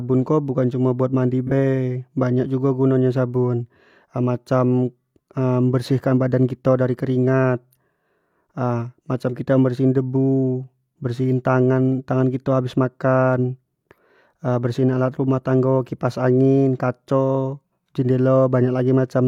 sabun ko bukan cuma buat mandi be, banyak jugo guno nyo sabun, macam bersih kan badan kito dari keringat macam kito bersihin debu, berish kan tangan-tangan kito habis makan, bersih kana lat rumah tango, kipas angin, kaco, jendelo banyak lagi macam